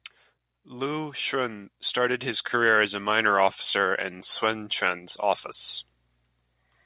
Lu Xun started his career as a minor officer in Sun Quan's office.